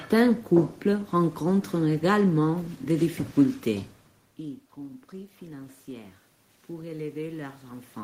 Certains couples rencontrent également des difficultés, y compris financières, pour élever leurs enfants.